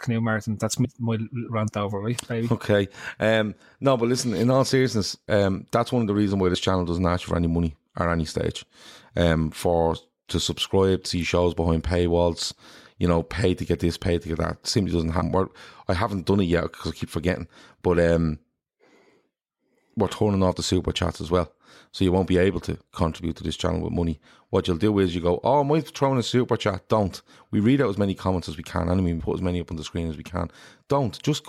canoe marathon. That's me, my rant over, right, baby? Okay. Um, no, but listen, in all seriousness, um, that's one of the reasons why this channel doesn't ask for any money at any stage. Um, for to subscribe, see shows behind paywalls, you know, pay to get this, pay to get that. Simply doesn't happen. We're, I haven't done it yet because I keep forgetting. But um, we're turning off the super chats as well. So you won't be able to contribute to this channel with money. What you'll do is you go, oh, am I throwing a super chat? Don't. We read out as many comments as we can. and I mean, we put as many up on the screen as we can. Don't. Just